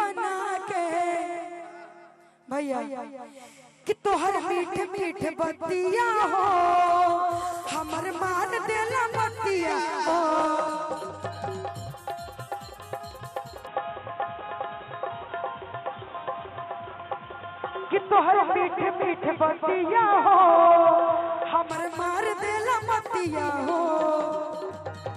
बना के भैया कि तोहर मीठ मीठ बतिया हो हमर मान देला बतिया हो तोहर पीठ पीठ बतिया हो हमर मार देला मतिया हो